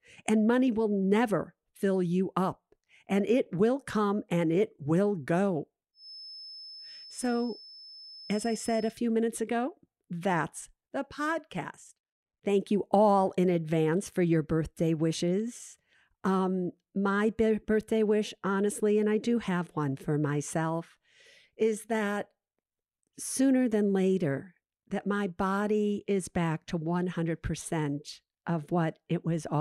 and money will never fill you up and it will come and it will go. So, as I said a few minutes ago, that's the podcast. Thank you all in advance for your birthday wishes. Um, my b- birthday wish, honestly, and I do have one for myself, is that sooner than later, that my body is back to 100% of what it was